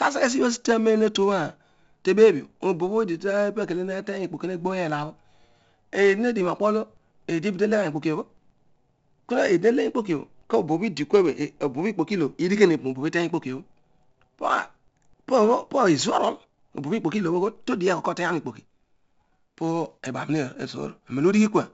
kaseghe sina asitanen olo motuobho ah ebebh io obo bho idita eedi medighi nokpolo eedi be tele ghen mikpokiobho kobobio idi bua bho kobo bho okpoki ilobho idighan epu no bobho ikpoki idiobho peezue orol ibha ikpoki uobha pogiol todigh eko koteny ani mi kpoki piibaghani nasoor anen olo udighi kua